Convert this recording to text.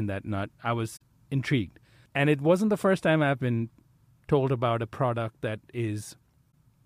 that nut, I was intrigued. And it wasn't the first time I've been told about a product that is